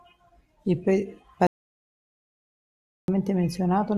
Il esplicitamente menzionato